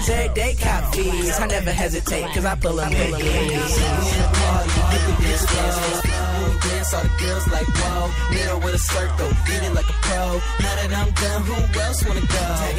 every day cop fees. I never hesitate, cause I pull them with ease. We in the party, hit the dance floor. we dance, all the girls like, whoa. Middle with a circle, beat it like a pro. Now that I'm done, who else wanna go? Tagging